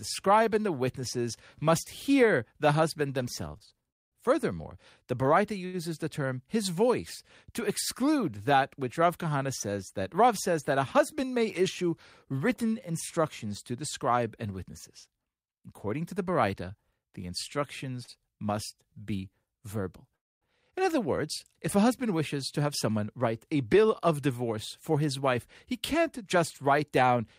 the scribe and the witnesses must hear the husband themselves. Furthermore, the Baraita uses the term his voice to exclude that which Rav Kahana says that Rav says that a husband may issue written instructions to the scribe and witnesses. According to the Baraita, the instructions must be verbal. In other words, if a husband wishes to have someone write a bill of divorce for his wife, he can't just write down,